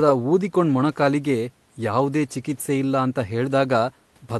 ಊದಿಕೊಂಡ್ ಮೊಣಕಾಲಿಗೆ ಯಾವ್ದೇ ಚಿಕಿತ್ಸೆ ಇಲ್ಲ ಅಂತ ಹೇಳ್ದಾಗ